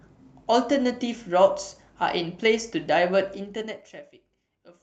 alternative routes are in place to divert Internet traffic if